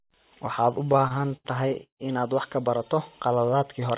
Waxaad u baahan tahay inaad wax ka barato khaladaadkii hore.